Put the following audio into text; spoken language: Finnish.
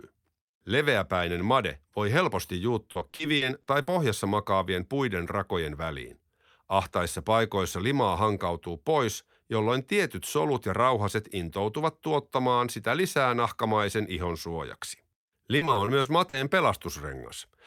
Leveäpäinen made voi helposti juuttua kivien tai pohjassa makaavien puiden rakojen väliin. Ahtaissa paikoissa limaa hankautuu pois, jolloin tietyt solut ja rauhaset intoutuvat tuottamaan sitä lisää nahkamaisen ihon suojaksi. Lima on myös mateen pelastusrengas.